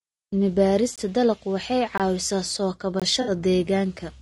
Cilmi-baarista dalaggu waxay caawisaa soo kabashada deegaanka.